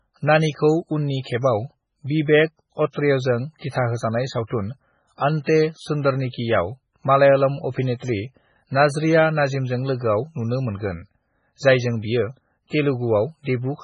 "नानीखौ उननि खेबाव विवेक अत्रेयजों दिथाहोजानाय सावथुन 'अंते सुंदरनिकी' आव मलयालम अभिनेत्री नाज़रिया नज़ीमजों लोगोआव नुनो मोनगोन, जायजों बियो तेलुगुआव देब्यु